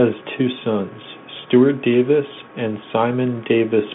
has two sons, Stewart Davis and Simon Davis-Millis.